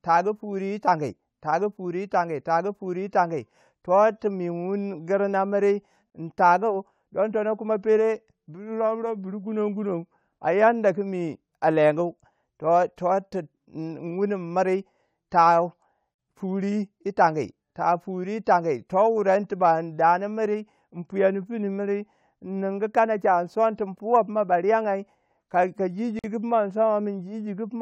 tagu furi yi tangi tagu furi yi tangi. totimi in girna miri, in tagu don tono kuma pere bir rofrof bir kunon kunon a yanda ki mi a leingu to ir tu in wuni in miri tawu, furi yitangi tawu fure yi tangi, to wureme tiba in dana miri in puyani finu miri, in nin gu kanacha in son tin fawai fina ba riyangya ka- ka ji jigu pimau in soma min ji jigu